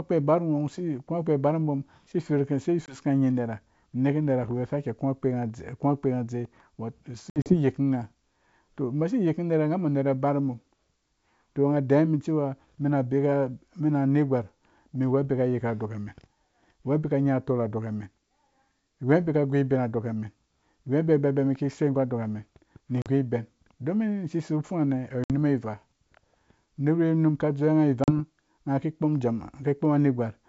akpe a ba ru ngho kũ akpe aba numun mun si. fisikũ anyi nera neke nera fura saki ku kpe ngha dze si yikungha to basi jikum nera agwãmo nera baru mum to angha deiwa bi cewa mena bika mena negwar me uwu bima yika a dokamun iwu bika nya a tor a dokamin iwu bika guben a dokamen iwu birade menki sei gu dokamen gũ iben domin sisei nu fungha ne awu numvaa unerwi unum ka dzowe ngha vanghki kpoma anetgwar